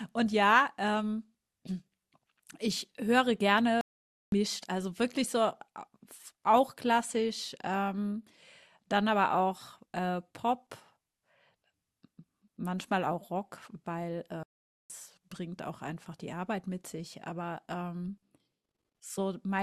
Und ja, ähm, Ich höre gerne gemischt, also wirklich so auch klassisch, ähm, dann aber auch, äh, Pop, manchmal auch Rock, weil, äh, das bringt auch einfach die Arbeit mit sich. Aber, ähm, so mein